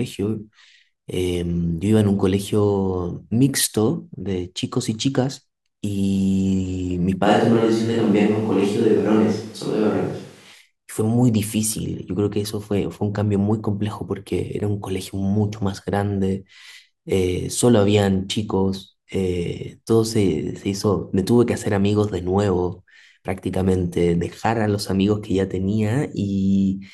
colegio, Em, yo iba en un colegio mixto de chicos y chicas y mis padres tomaron la decisión de cambiarme a un colegio de varones, solo de varones. Fue muy difícil, yo creo que eso fue, fue un cambio muy complejo porque era un colegio mucho más grande, eh, solo habían chicos, eh, todo se, se hizo, me tuve que hacer amigos de nuevo, prácticamente, dejar a los amigos que ya tenía y,